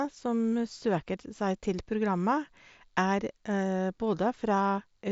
som søker te seg til programmet er både fra